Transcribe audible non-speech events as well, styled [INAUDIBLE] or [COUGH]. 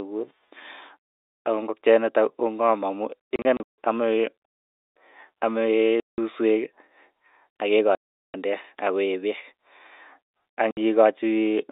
sukul, ako ng'okiet netai kong'am amu ingen ko ame [HESITATION] ameiin susweek ak kekochini pandek. akoe pek, ang kikachi